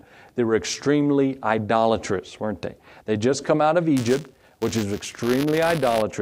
they were extremely idolatrous, weren't they? They just come out of Egypt, which is extremely idolatrous.